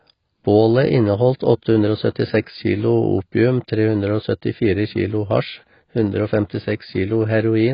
Bålet inneholdt 876 kilo opium, 374 kilo hasj, 156 kilo heroin